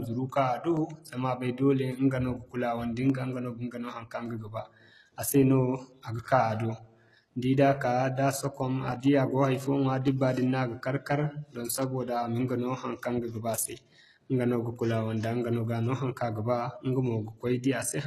zuru ka a do, zama a bay doole ɲga no ga kulawa da ɲga, ɲga no ginga no haŋkaŋ ɲga ga ba. A se no, a ga ka a do ni di da kaa, da sokom a di a go hay'fo ŋwa dibba din no a ga kar-kar don sabida a ma ɲga no haŋkaŋ ɲga gaba se ɲga no ga kulawa nda ɲga no ga no haŋkaŋ a ga ba ɲga mo ga koy di haŋkaŋ